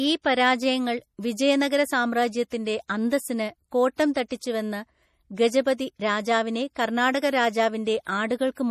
ഈ പരാജയങ്ങൾ വിജയനഗര സാമ്രാജ്യത്തിൻ്റെ അന്തസ്സിന് കോട്ടം തട്ടിച്ചുവെന്ന് ഗജപതി രാജാവിനെ കർണാടക രാജാവിൻ്റെ ആടുകൾക്ക്